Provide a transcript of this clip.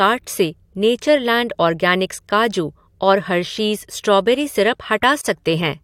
cart से Natureland Organics काजू और हर्शीज़ स्ट्रॉबेरी सिरप हटा सकते हैं